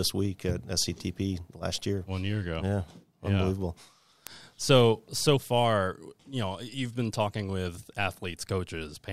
this week at SCTP last year. One year ago. Yeah, unbelievable. Yeah. So so far, you know, you've been talking with athletes, coaches,